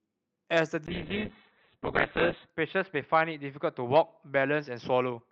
as the disease progresses patients may find it difficult to walk balance and swallow